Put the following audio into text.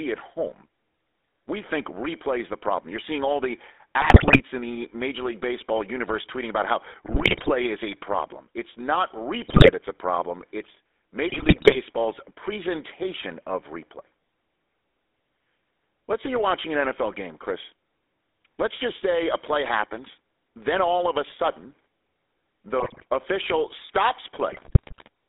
at home. We think replay is the problem. You're seeing all the athletes in the Major League Baseball universe tweeting about how replay is a problem. It's not replay that's a problem, it's Major League Baseball's presentation of replay. Let's say you're watching an NFL game, Chris. Let's just say a play happens, then all of a sudden, the official stops play